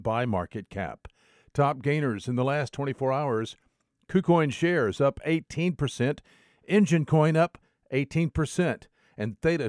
by market cap. Top gainers in the last 24 hours KuCoin shares up 18%, Enjin Coin up 18%, and Theta